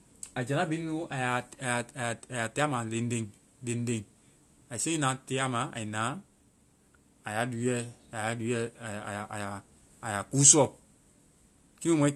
a jandá bhii nunu mu aiya, aiya, aiya tia ma leŋ leŋ, ai seŋje na tia ma, ai na aya luuɛ, aya luuɛ aya, aya, aya kuu sɔ. Kiimu mɔi